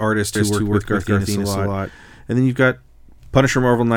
artist who worked with Garth Ennis a lot. And then you've got Punisher Marvel Knights,